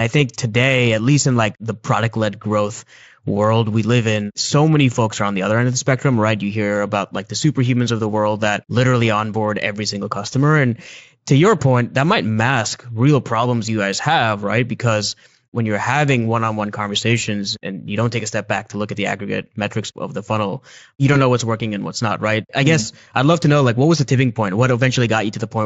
I think today, at least in like the product-led growth world we live in, so many folks are on the other end of the spectrum, right? You hear about like the superhumans of the world that literally onboard every single customer and to your point, that might mask real problems you guys have, right? Because when you're having one-on-one conversations and you don't take a step back to look at the aggregate metrics of the funnel, you don't know what's working and what's not, right? I mm guess I'd love to know like what was the tipping point? What eventually got you to the point